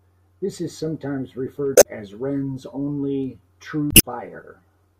This is sometimes referred as Wren's only "true spire".